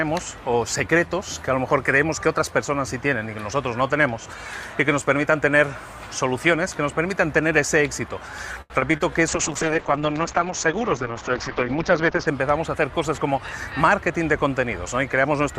tenemos o secretos que a lo mejor creemos que otras personas sí tienen y que nosotros no tenemos y que nos permitan tener soluciones que nos permitan tener ese éxito. Repito que eso sucede cuando no estamos seguros de nuestro éxito y muchas veces empezamos a hacer cosas como marketing de contenidos, y creamos nuestro